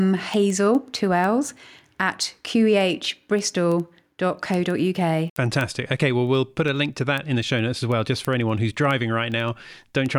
hazell two L's at qehbristol.co.uk. Fantastic. Okay, well, we'll put a link to that in the show notes as well, just for anyone who's driving right now. Don't try